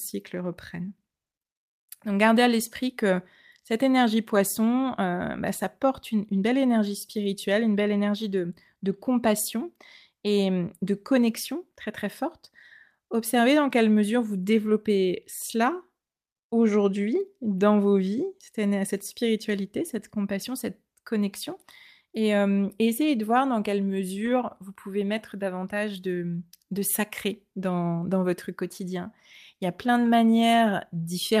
cycle reprenne. Donc gardez à l'esprit que cette énergie poisson, bah, ça porte une, belle énergie spirituelle, une belle énergie de compassion et hum, de connexion très très forte Observez dans quelle mesure vous développez cela aujourd'hui dans vos vies, cette spiritualité, cette compassion, cette connexion. Euh, et, essayez de voir dans quelle mesure vous pouvez mettre davantage de, sacré dans, votre quotidien. Il y a plein de manières différentes